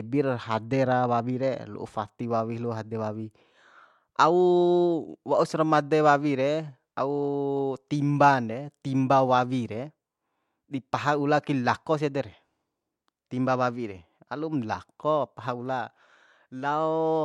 kalebir hade ra wawi re lu'u fati wawi lu'u hade wawi au wausra made wawi re au timban de timba wawi re di paha ula kai lakosi ede re timba wawi re alum lako paha ula lao